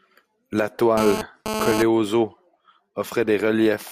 La toile, collée aux os, offrait des reliefs,